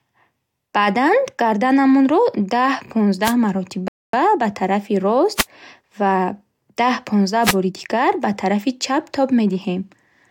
Баъдан гарданамонро даҳ понздаҳ маротиба ба тарафи рост ва даҳ понздаҳ бори дигар ба тарафи чап тоб медиҳем.